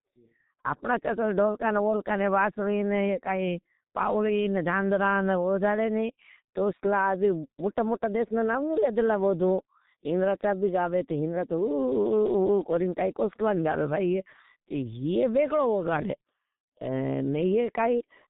अपना चास डोलकान, वोलकान, वासरीन, पाउलीन, जहांदरान वो जाड़े नहीं। मुटा-मुटा देशने नाम नहीं लेगा वोधूं। हिंदराचाब भी गाव है, तो हिंदराचाब कोरें काई कोसलान गाव है। तो ये वेगलो वो गाड़े। नहीं ये काई,